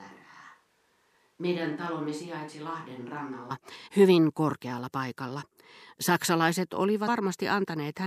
hämärää. Meidän talomme sijaitsi Lahden rannalla, hyvin korkealla paikalla. Saksalaiset olivat varmasti antaneet